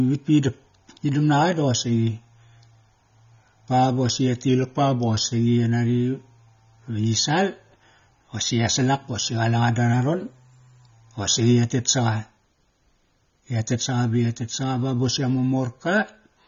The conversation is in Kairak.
vavit pa yi dap, yi dam naqa da qosaqi pa ba qosi ya tilak pa ba qosaqi ya nari ve yi sal, qosi ya sal ak pa qosi qalaqa dara ron, da qosaqi ya tet saqa. Ya tet saqa ba ya tet saqa ba bosi ama morka,